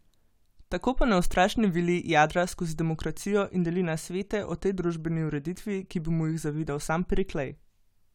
Tako pa neustrašni Vili jadra skozi demokracijo in deli nasvete o tej družbeni ureditvi, ki bi mu jih zavidal sam Periklej!